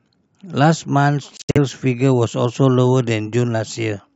last month's sales figure was also lower than June last year